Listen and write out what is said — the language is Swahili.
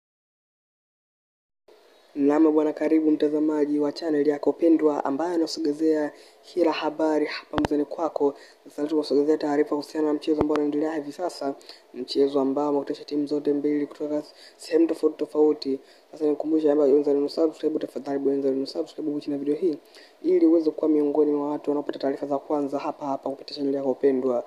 Nama bwana, karibu mtazamaji wa chaneli yako pendwa ambaye anasogezea kila habari hapa mzani kwako. Sasa tunasogezea taarifa kuhusiana na mchezo ambao unaendelea hivi sasa, mchezo ambao umekutanisha timu zote mbili kutoka sehemu tofauti tofauti. Sasa nikukumbusha kwamba wenza ni subscribe, tafadhali bonyeza ni subscribe chini ya video hii ili uweze kuwa miongoni mwa watu wanaopata taarifa za kwanza hapa hapa kupitia chaneli yako pendwa.